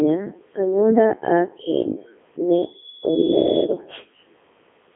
anyuonda aa Kenya",ne olero.